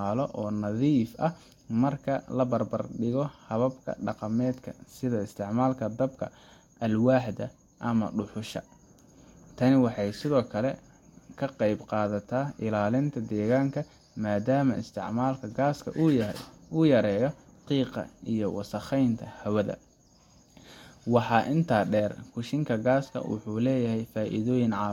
oo nadiif ah marka la barbar dhigo hababka dhaqameed sida isticmaalka dabka alwaaxda ama dhuxusha. Tani waxay sidoo kale ka qaybqaadataa ilaalinta deegaanka, maadaama isticmaalka gaaska uu yareeyo qiiqa iyo wasakheynta hawada. Waxaa intaa dheer, kushiinka gaaska wuxuu leeyahay faa’iidooyin